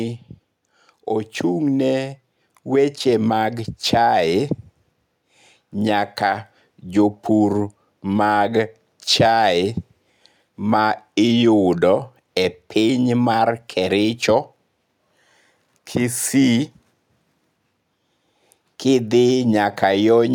ochung' ne weche mag chae nyaka jopur mag chae ma iyudo e piny mar Kericho, Kisii, kidhi nyaka yo